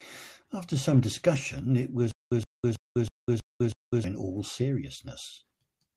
After some discussion it was in all seriousness.